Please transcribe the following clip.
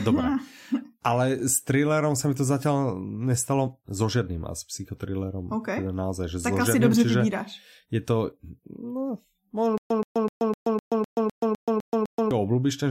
nedobré. Ale s thrillerom se mi to zatiaľ nestalo zožedným a s psychotrillerom. Okay. Teda naozaj, že tak asi dobře vybíráš. Je to, no, ho ten